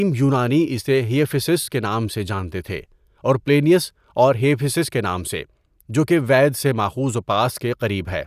یونانی اسے ہئپھیسس کے نام سے جانتے تھے اور پلینئس اسے ہئپیسس کے نام سے، جو کہ وید سے ماخوذ وپاس کے قریب ہے۔